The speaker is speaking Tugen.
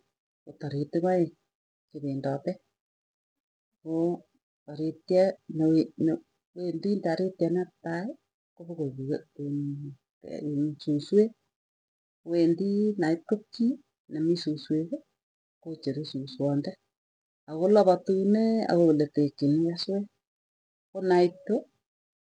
taritik aeng chependote, koo taritwe wendi taritwe netai kopoko ipu iin suswek konait kapchii nemiii susweki kocheru suswande, akolapatunee ako oletekchini keswet. Konaitu